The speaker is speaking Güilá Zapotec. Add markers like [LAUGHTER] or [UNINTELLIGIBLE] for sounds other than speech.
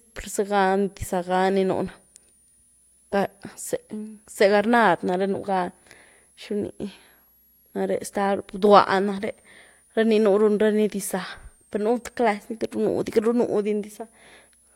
zygá dixza ga ni nuny, [UNINTELLIGIBLE] zé’h, zé’h garnad nare nugá ni, ¿xini? Nare ztal, bdwa na’re, raní núh ru rany dixza, per nú th clazy ni queity ru nú-diny dixza,